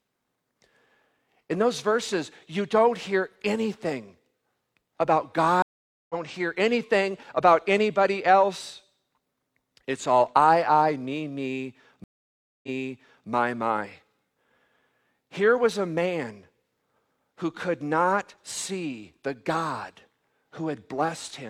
In those verses, you don't hear anything about God. don't hear anything about anybody else. It's all I, I, me, me, my, my. Here was a man who could not see the God who had blessed